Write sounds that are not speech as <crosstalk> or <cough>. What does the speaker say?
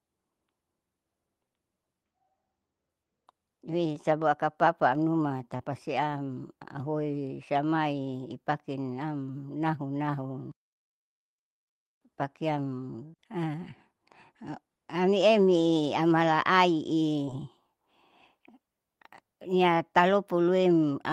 nihue sabun akapapa amnuma tapasiam ahoi siammai ipakin amnahu nahu pakian <hesitation> amiemii amhalaai niatalopu luem